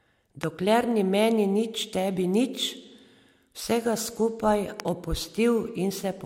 Dokler ni meni nič tebi nič vsega skupaj opustil in se